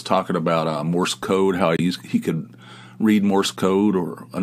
talking about uh, Morse code, how he he could read Morse code or